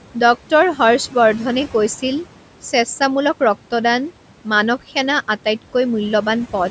doctor Harsh বৰ্ধনে কৈছিল স্বেচ্ছামূলক ৰক্তদান মানৱ সেনা আটাইতকৈ মূল্যবান